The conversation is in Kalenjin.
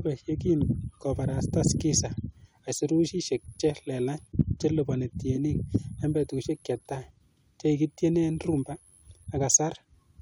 yekin kobarasta skiza aisurisiek che lelach che liponi tienik, en betusiek che tai chekikityen rhumba en kasar